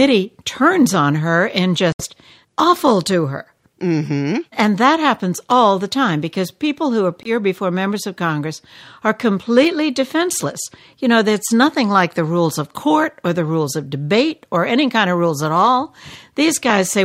committee turns on her and just awful to her. Mm-hmm. And that happens all the time because people who appear before members of Congress are completely defenseless. You know, it's nothing like the rules of court or the rules of debate or any kind of rules at all. These guys say